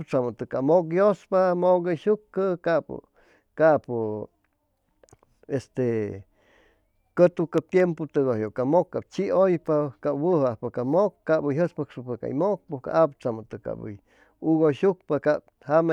aputzamʉtʉc cap mʉc yʉspa mʉc hʉyshucʉ capʉ capʉ este cʉtugtiempu tʉgʉyjʉ ca mʉc cap chihʉypa cap wʉjʉ ajpa ca mʉc cap hʉy jʉspʉcsucʉ cay mʉc pʉj ca apʉtzamʉtʉk cap ugʉyshucpa cap jama